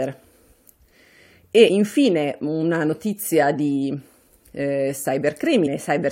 E infine una notizia di eh, cybercrimine,